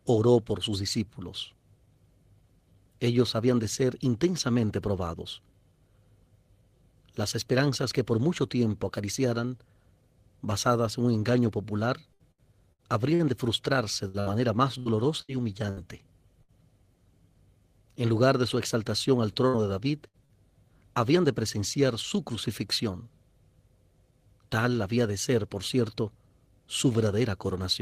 oró por sus discípulos. Ellos habían de ser intensamente probados. Las esperanzas que por mucho tiempo acariciaran, basadas en un engaño popular, habrían de frustrarse de la manera más dolorosa y humillante. En lugar de su exaltación al trono de David, habían de presenciar su crucifixión. Tal había de ser, por cierto, su verdadera coronación.